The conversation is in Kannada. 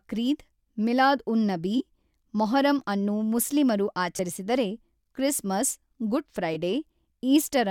ಬಕ್ರೀದ್, ಮಿಲಾದ್-ಉನ್-ನಬಿ, ಮೊಹರಂ ಅನ್ನು ಮುಸ್ಲಿಮರು ಆಚರಿಸಿದರೆ, ಕ್ರಿಸ್ಮಸ್, ಗುಡ್ ಫ್ರೈಡೇ, ಈಸ್ಟರ್